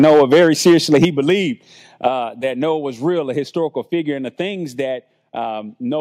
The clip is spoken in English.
Noah very seriously. He believed uh, that Noah was real, a historical figure, and the things that um,